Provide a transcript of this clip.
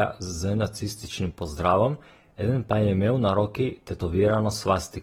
z nacističnim pozdravom, eden pa je imel na roki tetovirano svastiko.